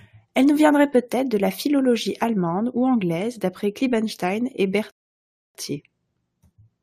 Elle nous viendrait peut-être de la philologie allemande ou anglaise, d’après Kliebenstein et Berthier.